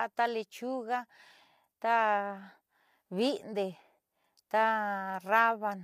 te lechuga, taa viinde, taa rábano,